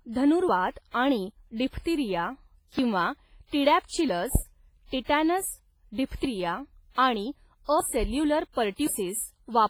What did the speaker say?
धनुर्वात आणि डिप्थीरिया किंवा टीडॅपची लस टिटॅनस, डिप्थीरिया आणि असेल्युलर पर्ट्युसिस